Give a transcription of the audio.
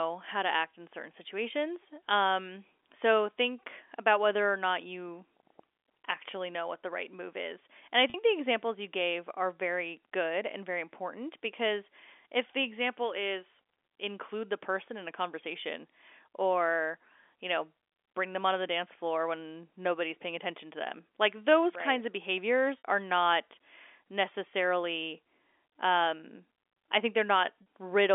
know how to act in certain situations. Um, so think about whether or not you actually know what the right move is. And I think the examples you gave are very good and very important because if the example is include the person in a conversation or, you know, bring them onto the dance floor when nobody's paying attention to them. Like those right. kinds of behaviors are not necessarily um I think they're not riddled